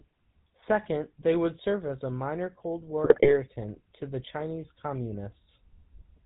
Second, they would serve as a minor Cold War irritant to the Chinese Communists.